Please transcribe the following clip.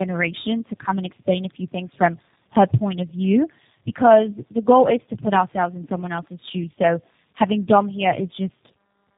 generation to come and explain a few things from her point of view because the goal is to put ourselves in someone else's shoes. So having Dom here is just